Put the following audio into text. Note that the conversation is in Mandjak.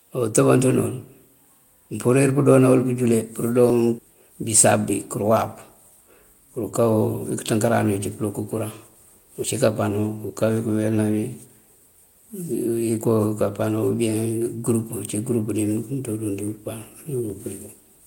Otëbáanţin uwël múupir pëëndoona uwël pëënjúla: pëëndo bisáab bí kúuwáap. Ngëënká kowí këëţënkáaran uwí ţí bëëluk kuraŋ. Ucí kápano, mëënká kowí këwelënáwí inko kápano ubiyen ngëërup, ucí ngëërup ngímëënţungun dí upaŋ.